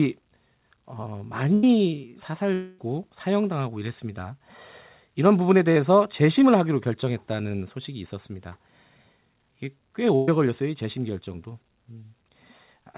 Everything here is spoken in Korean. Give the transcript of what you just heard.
어, 많이 사살되고 사형당하고 이랬습니다. 이런 부분에 대해서 재심을 하기로 결정했다는 소식이 있었습니다. 이게 꽤 오래 걸렸어요. 이 재심 결정도. 음.